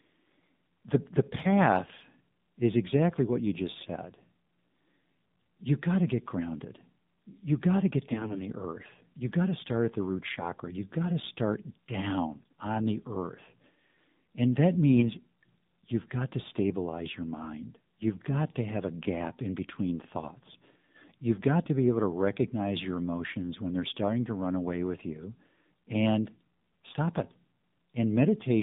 the the path is exactly what you just said. You got to get grounded you got to get down on the earth. You got to start at the root chakra. You got to start down on the earth. And that means you've got to stabilize your mind. You've got to have a gap in between thoughts. You've got to be able to recognize your emotions when they're starting to run away with you and stop it. And meditation